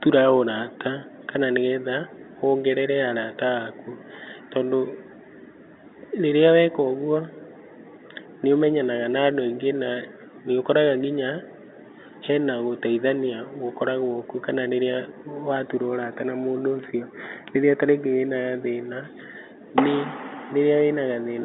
gũtura ũrata kana nĩgetha wongerere arata aku. Tondũ rĩrĩa weka ũguo, nĩ ũmenyanaga na andũ aingĩ na nĩ ũkoraga nginya hena gũteithania gũkoragwo kuo, kana rĩrĩa watura ũrata na mũndũ ũcio, rĩrĩa ta rĩngĩ wĩ na gathĩna, rĩrĩa wĩ na gathĩna